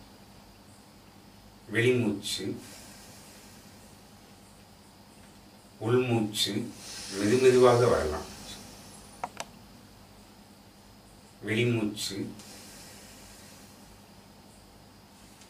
வெளிமூச்சு உள்மூச்சு மெதுமெதுவாக வரலாம் வெளிமூச்சு